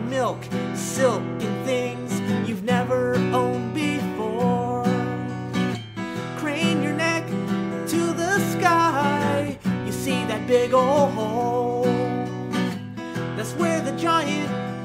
milk, silk, and things you've never owned before. Crane your neck to the sky, you see that big old hole. That's where the giant